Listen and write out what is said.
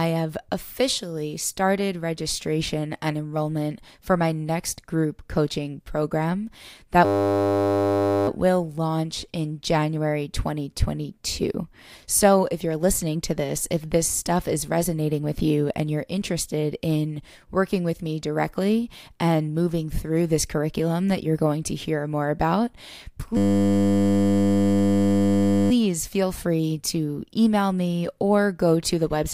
have officially started registration and enrollment for my next group coaching program that will launch in January 2022. So if you're listening to this, if this stuff is resonating with you and you're interested in working with me directly and moving through this curriculum that you're going to hear more about, please feel free to email me or go to the website